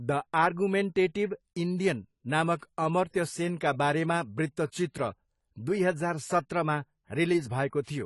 The argumentative Indian नामक अमर्त्य सेनका बारेमा वृत्तचित्र दुई हजार सत्रमा रिलिज भएको थियो।